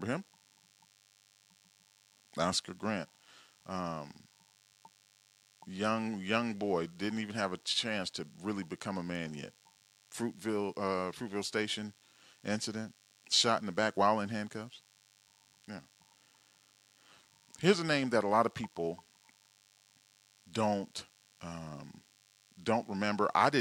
him? Oscar Grant um, young young boy didn't even have a chance to really become a man yet. Fruitvale uh, Fruitvale Station incident, shot in the back while in handcuffs. Yeah. Here's a name that a lot of people don't um, don't remember. I didn't